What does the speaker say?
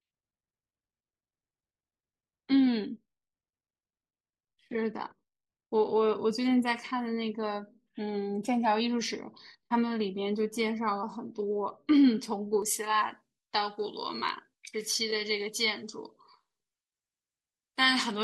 嗯，是的。我我我最近在看的那个，嗯，剑桥艺术史，他们里边就介绍了很多 从古希腊到古罗马时期的这个建筑，但是很多